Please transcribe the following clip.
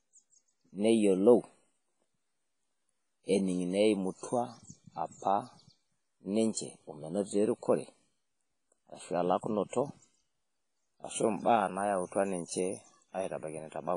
Neyiolou ening ineimutua apa ninche o menotito e rikore, arashu elakunoto ashu, imbaa nayautua ninche aitabaiki enetabautua.